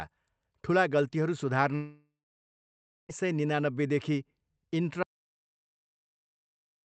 ठुला गल्तीहरू सुधार्न सय निनानब्बेदेखि छ।